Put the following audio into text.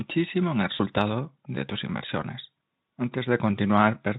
muchísimo en el resultado de tus inversiones. Antes de continuar,